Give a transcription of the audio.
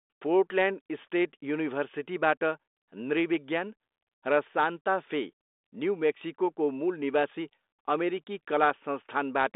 Portland state युनिभर्सिटीबाट नृविज्ञान र सान्ता फे, न्यू मेक्सिकोको मूल निवासी अमेरिकी कला संस्थानबाट